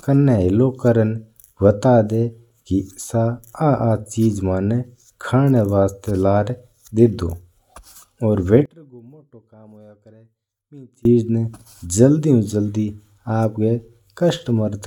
हलो करन वता देवा कि मंह आ आ चीज़ खाना री वास्ता लन्न देदूब। वेटर को मोट्टो मोट्टो कम हुआ है कि बिन्न चीज़ ना जल्दी ऊ जल्दी कस्टमर